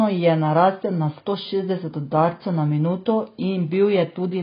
ji je narastel na sto šestdeset udarcev na minuto in bil je tudi